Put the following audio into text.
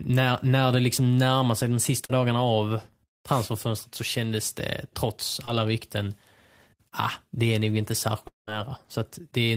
när, när det liksom närmar sig de sista dagarna av transferfönstret så kändes det trots alla rykten Ah, det är nog inte särskilt nära. Så att det är